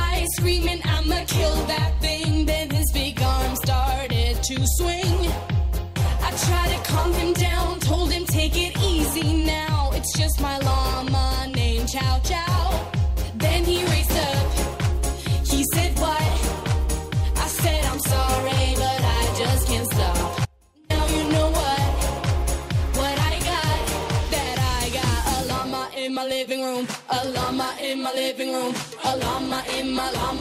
eyes, screaming, I'ma kill that thing. Then his big arm started to swing. I tried to calm him down, told him, take it easy now. It's just my llama named Chow Chow. in my living room, a llama in my living room, a llama in my llama